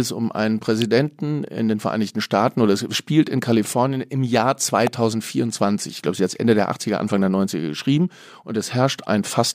es um einen Präsidenten in den Vereinigten Staaten oder es spielt in Kalifornien im Jahr 2024. Ich glaube, sie hat es Ende der 80er, Anfang der 90er geschrieben. Und es herrscht ein fast